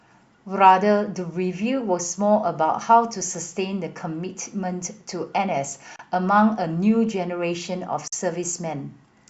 rather the review was more about how to sustain the commitment to N S among a new generation of servicemen